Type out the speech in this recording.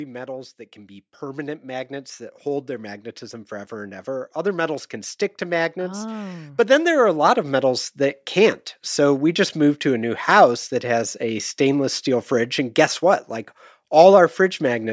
metals that can be permanent magnets that hold their magnetism forever and ever. Other metals can stick to magnets, oh. but then there are a lot of metals that can't. So we just moved to a new house that has a stainless steel fridge. And guess what? Like, all our fridge magnets